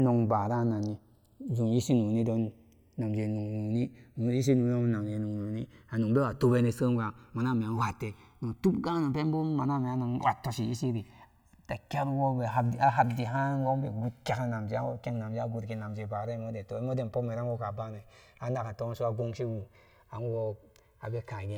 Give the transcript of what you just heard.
báárarananni jum ishi nonidun manjéé non nóóni ga nogbewa tubeni manamebawa kparan intobgan mana mebo anan kpat toshi ishiri dakyar wora ahabdi háán aku gud kyago namjerannan agurki namjéé báára imoden toh pobme ran moden woka banen penso anagan tumso wora gunshiwu abekaje